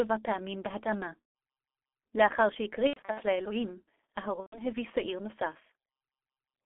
פעמים בהתאמה. לאחר שהקריב כך לאלוהים, אהרון הביא שעיר נוסף.